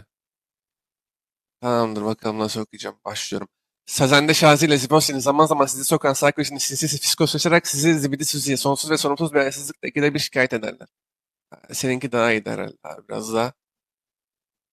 Tamamdır bakalım nasıl okuyacağım. Başlıyorum. Sazende Şazi ile Zibosini zaman zaman sizi sokan Sarkozy'nin sinsi fiskoslaşarak sizi zibidi süzüye sonsuz ve sorumsuz bir ayasızlıkla ikide bir şikayet ederler. Ee, Seninki daha iyi herhalde abi. Biraz daha